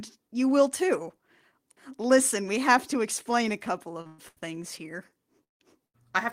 you will too. Listen, we have to explain a couple of things here. I have